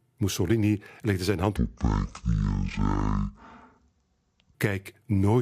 Mussolini legde zijn hand op mijn knie en zei: Kijk nooit